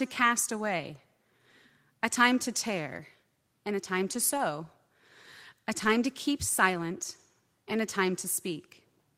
to cast away, a time to tear and a time to sow, a time to keep silent and a time to speak,